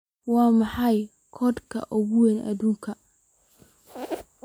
Waa maxay godka ugu weyn adduunka?